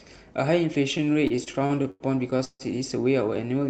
A high inflation rate is frowned upon because IT eats away our annual